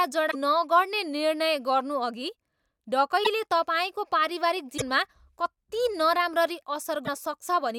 जडान नगर्ने निर्णय गर्नुअघि डकैतीले तपाईँको पारिवारिक जीवनमा कति नराम्ररी असर गर्नसक्छ भनी